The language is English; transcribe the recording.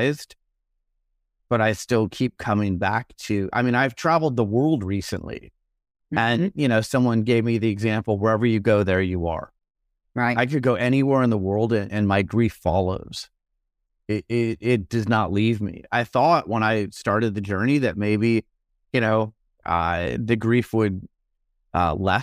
but I still keep coming back to. I mean, I've traveled the world recently and, mm-hmm. you know, someone gave me the example wherever you go, there you are. Right. I could go anywhere in the world and, and my grief follows. It, it, it does not leave me. I thought when I started the journey that maybe, you know, uh, the grief would uh,